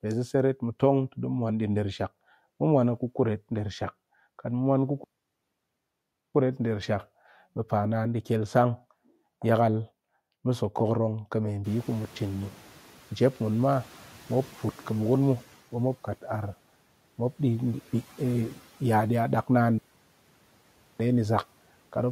pe sese mu mwan ku kuret nder shak kat mɨ mwan ku kuret nder shak kat mu mwan ku kuret nder be paa naan di kyel san yakal mu so kokorong ka mɨ bi ku mun ki cin ni njep mun ma mop puut kɨbukun mu be mop kat ar mop di ya dak naan nde ni zak kat mop